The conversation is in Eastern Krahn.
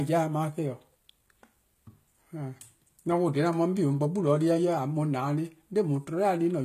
'an 'jeh-dih kpon-eh eh 'o. 'An 'wluh dha :dah :daa 'an mu 'de 'on 'bei' 'bli 'gbu+ deh+ dih 'weh, 'an mu :na 'da 'weh 'de tluh-or ken deh+-' 'de 'an